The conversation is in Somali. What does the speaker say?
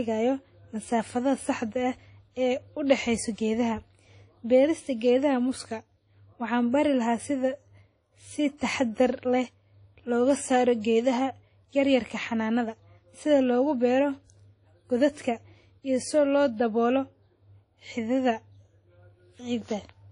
egayo masafdha saxde eeh ee udaxeso geedaha. Beerista geedaha mooska waxan bari laha sidha si tahadaar leeh loogasaro geedaha yaryarka xananadha sidha looga beero kudhatka iyo sidha loo dawolo xidhidha ciida.